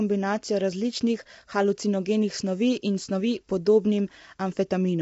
kombinacijo različnih halucinogenih snovi in snovi, podobnih amfetaminom.